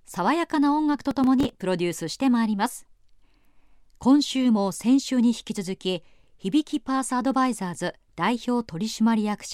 爽やかな音楽とともにプロデュースしてまいります今週も先週に引き続き響きパースアドバイザーズ代表取締役社